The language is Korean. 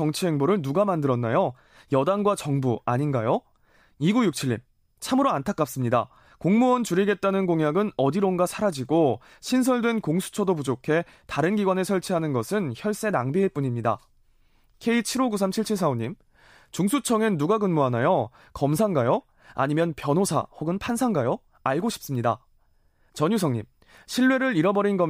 정치 행보를 누가 만들었나요? 여당과 정부 아닌가요? 2967님, 참으로 안타깝습니다. 공무원 줄이겠다는 공약은 어디론가 사라지고 신설된 공수처도 부족해 다른 기관에 설치하는 것은 혈세 낭비일 뿐입니다. K75937745님, 중수청엔 누가 근무하나요? 검사인가요? 아니면 변호사 혹은 판사인가요? 알고 싶습니다. 전유성님, 신뢰를 잃어버린